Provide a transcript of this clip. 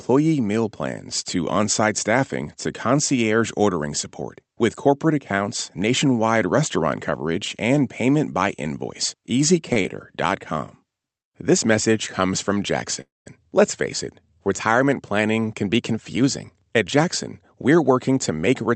employee meal plans to on site staffing to concierge ordering support. With corporate accounts, nationwide restaurant coverage, and payment by invoice, ezCater.com. This message comes from Jackson. Let's face it, retirement planning can be confusing. At Jackson, we're working to make